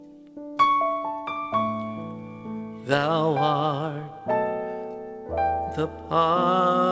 Thou art the